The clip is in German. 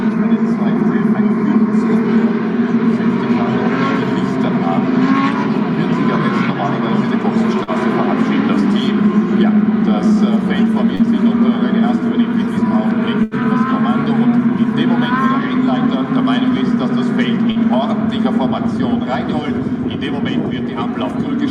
Mainzer der Meinung ist, dass das Feld in ordentlicher Formation reinrollt. In dem Moment wird die Ampel auf grün